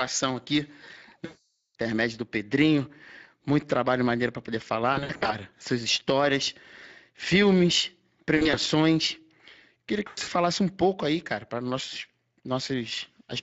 aqui, Intermédio do Pedrinho. Muito trabalho maneiro para poder falar, né, cara? Suas histórias, filmes, premiações. Queria que você falasse um pouco aí, cara, para nossos, nossos, as